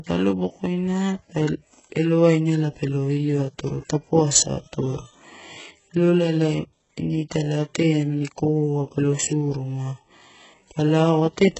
Taupa alobo koina pa elowaina pe lo io atoro tapo asa atoro, elolai ela ine italai ate namini koapa to usuruma. Pa lao ate